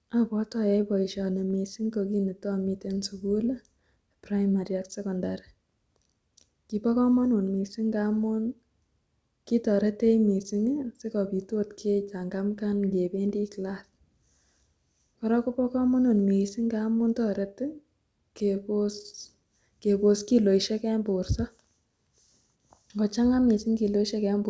Abwote oyoe boishoni mising ko kin itomi sukul primary ak sekondari, kibokomonut mising ng'amun kitoretech mising asikobit ot kechang'amkan kebendi class, kora kobokomonut amun toreti kebos kiloishek en borto, ng'ochang'a mising kiloishek mising en